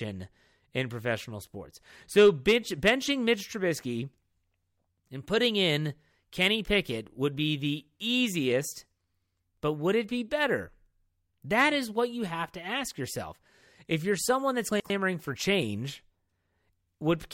in professional sports. So bench, benching Mitch Trubisky and putting in Kenny Pickett would be the easiest, but would it be better? That is what you have to ask yourself. If you're someone that's clamoring for change, would